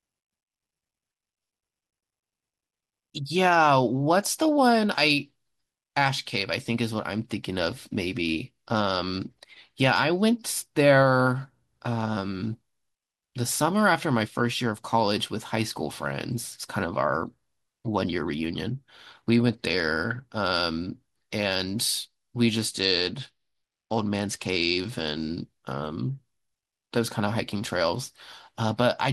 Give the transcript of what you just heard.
Yeah, what's the one I Ash Cave, I think is what I'm thinking of, maybe. Um, yeah, I went there um the summer after my first year of college with high school friends. It's kind of our one year reunion. We went there um and we just did Old Man's Cave and um those kind of hiking trails. Uh, but I